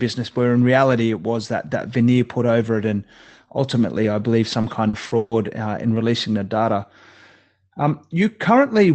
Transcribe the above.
business, where in reality it was that that veneer put over it, and ultimately, I believe some kind of fraud uh, in releasing the data. Um, you currently